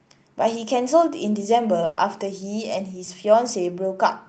but he cancelled in December after he and his fiancee broke up